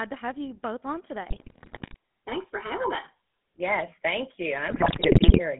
to have you both on today. Thanks for having us. Yes, thank you. I'm happy to be here